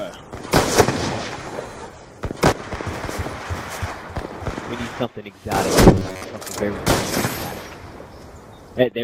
we need something exotic. Something very exotic. Hey, there's